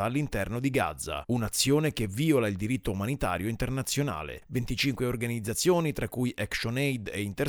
all'interno di Gaza, un'azione che viola il diritto umanitario internazionale. 25 organizzazioni, tra cui ActionAid e